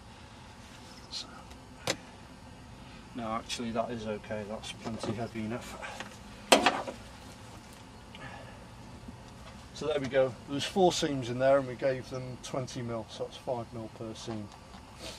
No, actually that is okay, that's plenty heavy enough. So there we go, There's four seams in there and we gave them 20 mil, so that's 5 mil per seam.